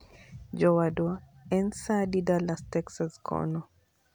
Jowadwa, en saa adi Dallas Texas kono